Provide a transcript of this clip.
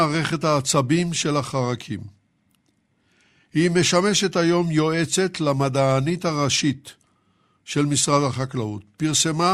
מערכת העצבים של החרקים. היא משמשת היום יועצת למדענית הראשית של משרד החקלאות. פרסמה